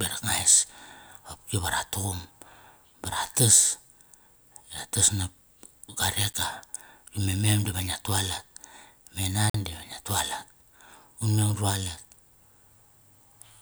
berak nga es, qopki va ra tuqum. Ba ra tas, di ra tas nap ga rega. I me mem diva ngia tualat, e nan diva ngia tualat. Un me undrualat.